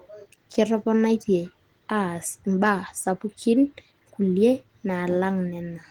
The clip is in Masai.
ketoponaitie aas imbaa sapukin kulie naalng' nena.